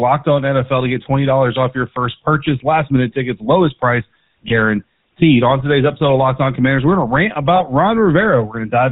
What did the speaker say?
Locked On NFL to get twenty dollars off your first purchase. Last minute tickets, lowest price guaranteed. On today's episode of Locked On Commanders, we're going to rant about Ron Rivera. We're going to dive